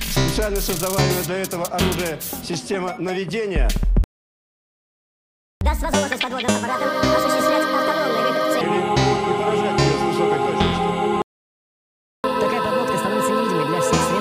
Специально создаваемая для этого оружие система наведения даст возможность подводным аппаратам осуществлять автономный выход к цели и поражать ее с высокой точностью. Такая подводка становится невидимой для всех средств